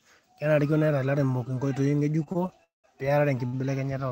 kenarikino neeta ilairemok ikoitoi ng'ejuko peerare enkibelekenyata